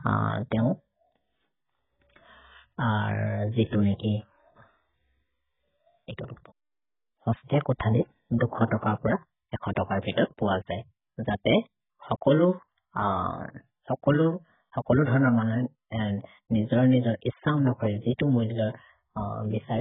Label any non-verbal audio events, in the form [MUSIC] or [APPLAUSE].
तओन्। अर् जितु नेके होस्तिअक् कोथलित् दुखो तोकर् पर एखोन् तोकर् बितोर् बोअजै जते [HESITATION] हकोलुर् धर्न मनन् निजोर् निजोर् इस अनुजरि जितु मोइलोर् मिसरि